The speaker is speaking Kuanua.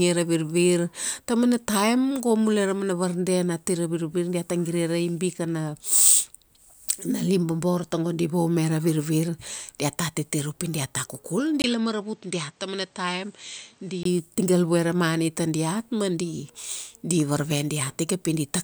ia ra virvir. Tamana taim go mule ra mana varden ati ra virvir diata gire ra ibika na na di bobor togo di vaume ra virvir, diata titir upi diata kukul, dila maravut diat. Tamana taim di, tigal vue ra mani tadiat, ma di, di varve diat ika pi di tak